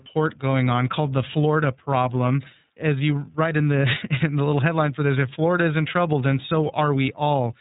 report going on called The Florida Problem. As you write in the in the little headline for this, if Florida is in trouble, then so are we all.